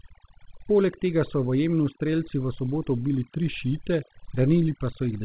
Poleg tega so v Jemnu strelci v soboto ubili tri šiite, ranili pa so jih